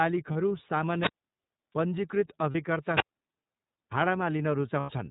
मालिकहरू सामान्यतया पञ्जीकृत अभिकर्ता भाडामा लिन रुचाउँछन्।